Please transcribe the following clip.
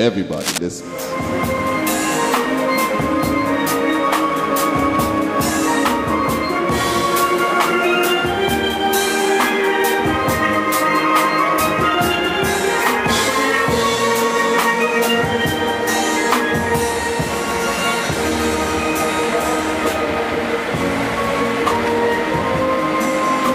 everybody listens.